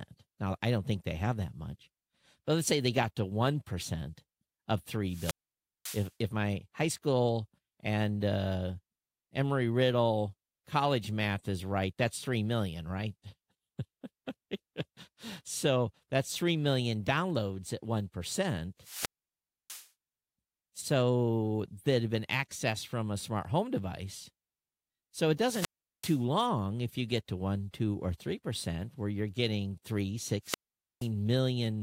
Now, I don't think they have that much, but let's say they got to 1% of 3 if my high school and uh, Embry-Riddle college math is right, that's 3 million, right? so that's 3 million downloads at 1%. So that have been accessed from a smart home device. So it long if you get to 1, 2, or 3%, where you're getting 3, 6, million